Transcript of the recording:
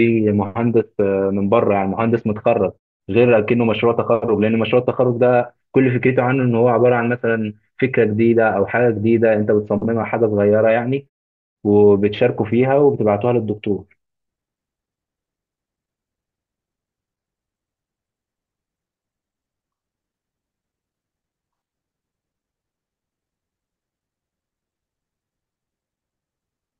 بيه مهندس آه، من بره يعني مهندس متخرج غير اكنه مشروع تخرج لان مشروع التخرج ده كل فكرته عنه ان هو عباره عن مثلا فكره جديده او حاجه جديده انت بتصممها حاجه صغيره يعني وبتشاركوا فيها وبتبعتوها للدكتور